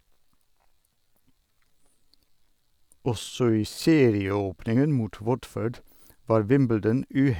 Også i serieåpningen mot Watford var Wimbledon